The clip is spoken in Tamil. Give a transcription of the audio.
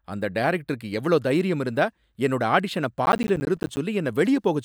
அந்த டைரக்டருக்கு எவ்ளோ தைரியம் இருந்தா என்னோட ஆடிஷன பாதில நிறுத்தச் சொல்லி என்னை வெளியே போக